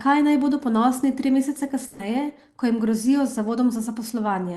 kaj naj bodo ponosni tri mesece kasneje, ko jim grozijo z Zavodom za zaposlovanje?